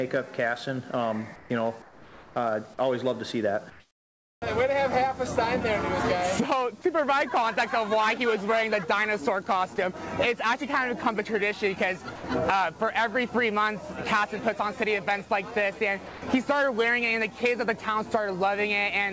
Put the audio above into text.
make up Kasson, um, you know, uh, always love to see that. Way to have half a Stein there, news guy. So, to provide context of why he was wearing the dinosaur costume, it's actually kind of become a tradition because uh, for every three months, Kasson puts on city events like this, and he started wearing it, and the kids of the town started loving it, and